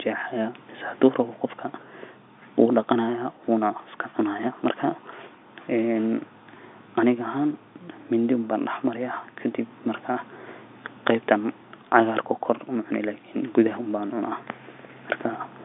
ujexaya, mise xadhu rawo gofka wudaqanaya wuna iskacunaya, matka ee ani axan mindi umban daxmariyakadib marka, qebtan cagarka kore bacuni lakin qudaxa umban cuna, marka